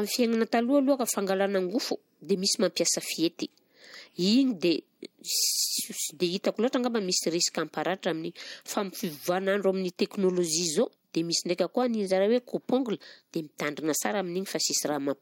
fiaignana taloha alohaka fangalana angofo dia misy mampiasa fihety, igny dia s- sy dia hitako loatra angamba misy risque hamparatra amin'iny fa am'fiovan'andro amin'ny teknôlôzia zao dia misy ndraika koa ny an'zareo hoe coupe ongle dia mitandrina sara amin'igny fa sisy raha